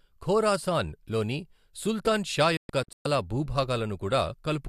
Khorasan లోని Sultan Shah యొక్క చాలా భూభాగాలను కూడా